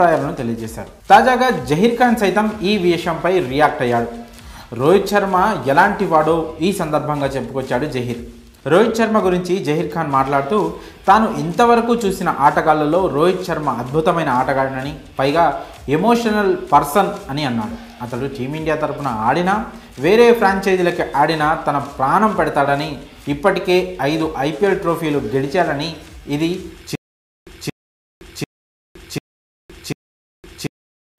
అభిప్రాయాలను తెలియజేశారు తాజాగా జహీర్ ఖాన్ సైతం ఈ విషయంపై రియాక్ట్ అయ్యాడు రోహిత్ శర్మ ఎలాంటి వాడో ఈ సందర్భంగా చెప్పుకొచ్చాడు జహీర్ రోహిత్ శర్మ గురించి జహీర్ ఖాన్ మాట్లాడుతూ తాను ఇంతవరకు చూసిన ఆటగాళ్లలో రోహిత్ శర్మ అద్భుతమైన ఆటగాడినని పైగా ఎమోషనల్ పర్సన్ అని అన్నాడు అతడు టీమిండియా తరపున ఆడినా వేరే ఫ్రాంచైజీలకు ఆడినా తన ప్రాణం పెడతాడని ఇప్పటికే ఐదు ఐపీఎల్ ట్రోఫీలు గెలిచాడని ఇది